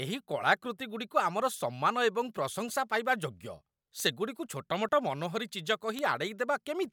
ଏହି କଳାକୃତିଗୁଡ଼ିକ ଆମର ସମ୍ମାନ ଏବଂ ପ୍ରଶଂସା ପାଇବା ଯୋଗ୍ୟ, ସେଗୁଡ଼ିକୁ ଛୋଟ ମୋଟ ମନୋହରୀ ଚିଜ କହି ଆଡ଼େଇ ଦେବା କେମିତି?